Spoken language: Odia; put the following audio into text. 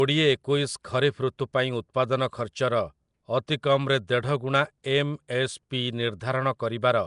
କୋଡ଼ିଏ-ଏକୋଇଶ ଖରିଫ ଋତୁ ପାଇଁ ଉତ୍ପାଦନ ଖର୍ଚ୍ଚର ଅତିକମ୍‌ରେ ଦେଢ଼ଗୁଣା ଏମ୍‌.ଏସ୍‌,ପି. ନିର୍ଦ୍ଧାରଣ କରିବାର